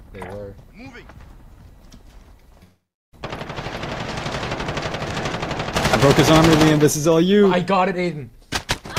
They were. Moving. I broke his armor, Liam. This is all you. I got it, Aiden.